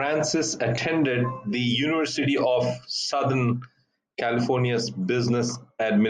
Francis attended the University of Southern California's Business